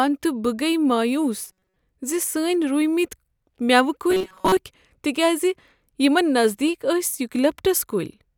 تہٕ بہٕ گٔیہ مایوس زِ سٲنۍ رُومتۍ میوٕ کلۍ ہوٚکھۍ تکیازِ یمن نزدیک ٲسۍ یُوکلپٹس کُلۍ۔